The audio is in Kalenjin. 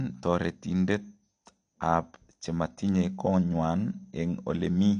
toretindet ab chematinye konywan en elemii